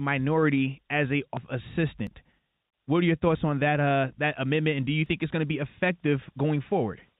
minority as a assistant. What are your thoughts on that uh, that amendment, and do you think it's going to be effective going forward?